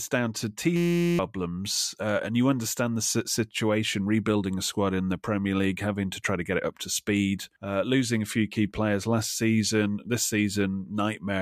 this down to teething problems, uh, and you understand the situation. Rebuilding a squad in the Premier League, having to try to get it up to speed, uh, losing a few key players last season. This season, nightmare